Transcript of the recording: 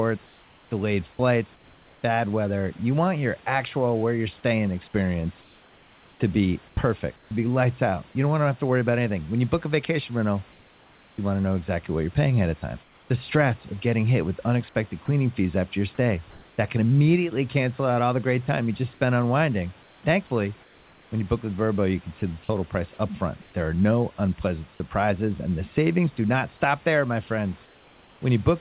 airports, delayed flights, bad weather. You want your actual where you're staying experience to be perfect, to be lights out. You don't want to have to worry about anything. When you book a vacation rental, you want to know exactly what you're paying ahead of time. The stress of getting hit with unexpected cleaning fees after your stay that can immediately cancel out all the great time you just spent unwinding. Thankfully, when you book with Vrbo, you can see the total price upfront. There are no unpleasant surprises, and the savings do not stop there, my friends. When you book